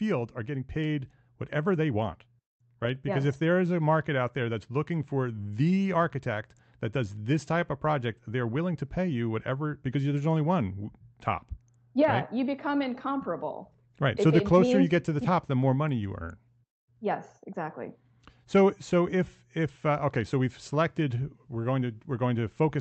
field are getting paid whatever they want, right? Because yes. if there is a market out there that's looking for the architect that does this type of project, they're willing to pay you whatever because there's only one top. Yeah, right? you become incomparable. Right. It, so the closer means, you get to the top, the more money you earn. Yes, exactly. So so if if uh, okay, so we've selected we're going to we're going to focus